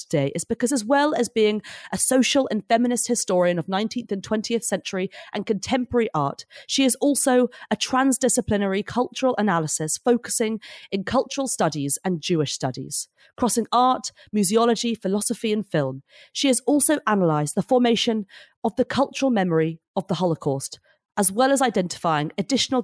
today is because, as well as being a social and feminist historian of 19th and 20th century and contemporary art, she is also a transdisciplinary cultural analysis focusing in cultural studies and Jewish studies, crossing art, museology, philosophy, and film. She has also analysed the formation of the cultural memory of the Holocaust as well as identifying additional